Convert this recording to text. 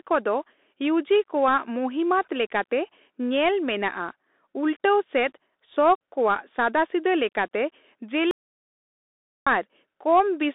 ᱠᱚᱫᱚ, ᱤᱭᱩᱡᱤᱼᱠᱚᱣᱟᱜ ᱢᱚᱦᱤᱢᱟᱛᱚ ᱞᱮᱠᱟᱛᱮ ᱧᱮᱞ ᱢᱮᱱᱟᱜᱼᱟ, ᱩᱞᱴᱟᱹᱣ ᱥᱮᱫ ᱥᱚᱠ ᱠᱚᱣᱟᱜ ᱥᱟᱫᱟᱥᱤᱫᱟᱹ ᱞᱮᱠᱟᱛᱮ ᱡᱮᱞᱮᱧᱼᱡᱩᱞᱯᱤ ᱟᱨ ᱠᱚᱢ